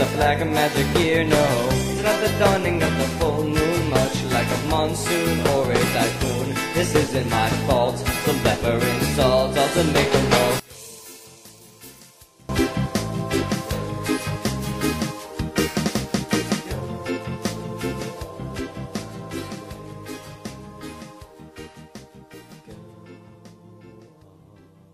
a flag of magic here. No, it's not the dawning of the full moon, much like a monsoon or a typhoon. This isn't my fault. Some the next.